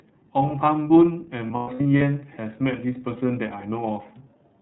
Ong Pang Boon and Martin Yan has met this person that I know of